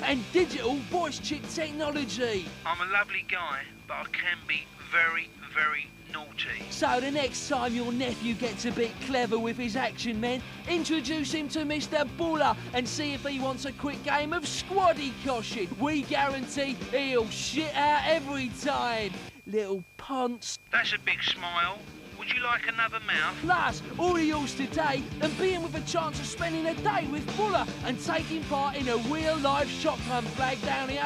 and digital voice chip technology. I'm a lovely guy, but I can be very, very Naughty. So the next time your nephew gets a bit clever with his action, men, introduce him to Mr. Bulla and see if he wants a quick game of squaddy coshing. We guarantee he'll shit out every time. Little punts. That's a big smile. Would you like another mouth? Last, all he yours today and being with a chance of spending a day with Bulla and taking part in a real life shotgun flag down the